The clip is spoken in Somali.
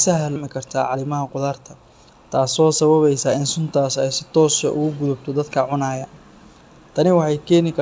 sahal milmi kartaa caleemaha khudaarta, taasoo sababeysa in suntaas ay si toos ah ugu gudubto dadka cunaya. Tani waxay keeni